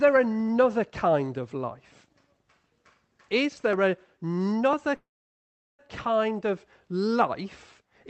there another kind of life? Is there another kind of life?